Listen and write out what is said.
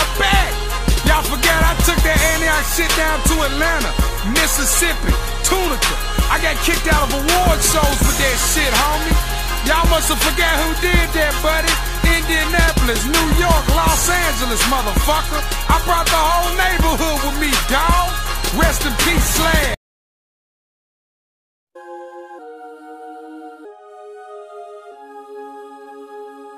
bet. Y'all forget I took that Antioch shit down to Atlanta, Mississippi, Tunica. I got kicked out of award shows with that shit, homie. Y'all must have forgot who did that, buddy. Indianapolis, New York, Los Angeles, motherfucker. I